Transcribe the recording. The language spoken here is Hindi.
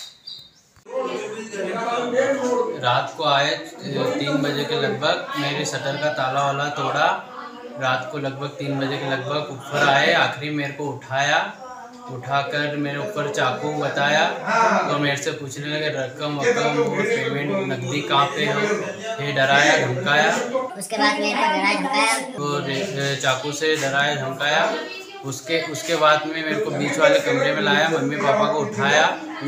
रात को आए तीन बजे के लगभग मेरे शटर का ताला वाला तोड़ा रात को लगभग तीन बजे के लगभग ऊपर आए आखिरी मेरे को उठाया उठाकर मेरे ऊपर चाकू बताया तो मेरे से पूछने लगे रकम वकम और पेमेंट नकदी कहाँ पे हो ये डराया धमकाया उसके बाद मेरे को डराया धमकाया और चाकू से डराया धमकाया उसके उसके बाद में मेरे को बीच वाले कमरे में लाया मम्मी पापा को उठाया